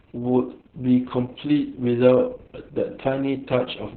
would be complete without A the tiny touch of